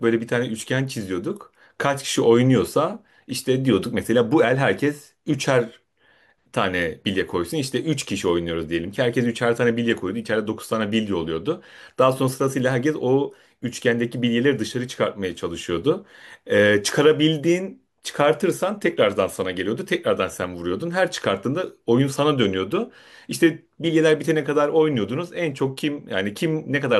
Böyle bir tane üçgen çiziyorduk. Kaç kişi oynuyorsa işte diyorduk mesela bu el herkes üçer tane bilye koysun. İşte 3 kişi oynuyoruz diyelim ki. Herkes üçer tane bilye koydu. İçeride 9 tane bilye oluyordu. Daha sonra sırasıyla herkes o üçgendeki bilyeleri dışarı çıkartmaya çalışıyordu. Ee, çıkarabildiğin çıkartırsan tekrardan sana geliyordu. Tekrardan sen vuruyordun. Her çıkarttığında oyun sana dönüyordu. İşte bilyeler bitene kadar oynuyordunuz. En çok kim yani kim ne kadar